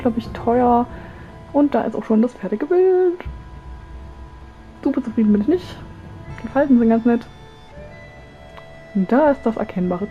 unglaublich teuer. Und da ist auch schon das fertige Bild. Super zufrieden bin ich nicht. Die Falten sind ganz nett. Und da ist das erkennbare